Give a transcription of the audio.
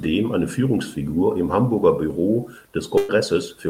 zudem eine Führungsfigur im Hamburger Büro des Kongresses für